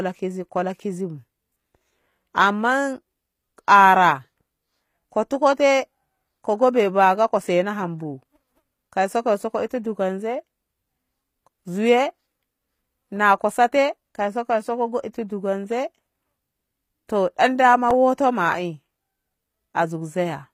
gola ki zi kola kizibu amman ara kotu kote ko ge ba ko se na ham bu kause kause ko etu dugozze zeye na ko sa te kause kause ko etu dugozze to dan dam wo'oto ma'e a zug zeya